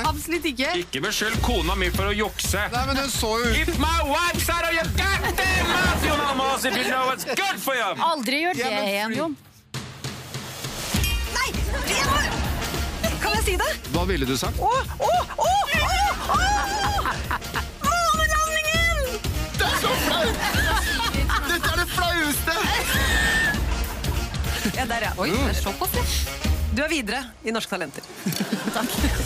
absolutt ikke. Ikke beskyld kona mi for å jukse. Nei, men hun så jo ut. If my wife's out of your goddamn mouth, you know, Aldri gjør det igjen, Jon. Hva ville du sagt? Åh! Åh! Åh! å, å! Månelandingen! Det er så flaut! Dette er det flaueste! Ja, der, ja. Oi, mm. det er såpass, ja. Du er videre i Norske Talenter. Takk.